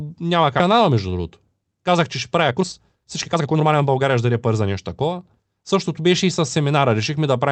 няма как канала, между другото. Казах, че ще правя курс. Всички казаха, кой е нормален българяш даде пари за нещо такова. Същото беше и с семинара. Решихме да правим